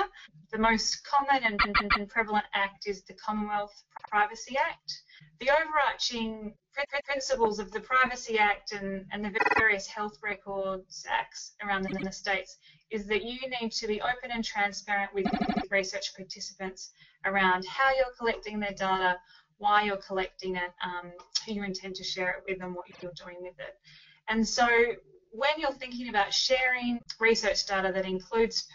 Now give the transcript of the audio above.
The most common and prevalent act is the Commonwealth Privacy Act. The overarching principles of the Privacy Act and, and the various health records acts around the states is that you need to be open and transparent with research participants around how you're collecting their data, why you're collecting it, um, who you intend to share it with, and what you're doing with it. And so when you're thinking about sharing research data that includes